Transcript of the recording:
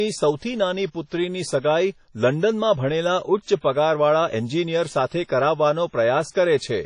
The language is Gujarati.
સૌથી નાની પુત્રીની સગાઈ લંડનમાં ભણેલા ઉચ્ચ પગારવાળા એન્જિનિયર સાથે કરાવવાનો પ્રયાસ કરે છે.